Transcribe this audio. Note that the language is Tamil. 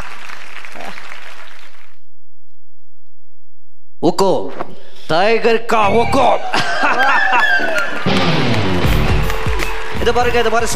ஓகோ टाइगर கா ஓகோ இதை பாருங்க இது மாதிரி